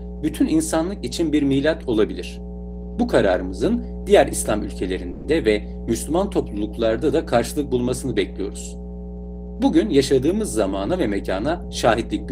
bütün insanlık için bir milat olabilir. Bu kararımızın diğer İslam ülkelerinde ve Müslüman topluluklarda da karşılık bulmasını bekliyoruz. Bugün yaşadığımız zamana ve mekana şahitlik